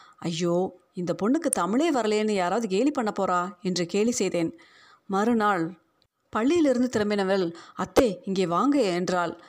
ஐயோ இந்த பொண்ணுக்கு தமிழே வரலேன்னு யாராவது கேலி பண்ண போகிறா என்று கேலி செய்தேன் மறுநாள் பள்ளியிலிருந்து திரும்பினவள் அத்தே இங்கே வாங்க என்றாள்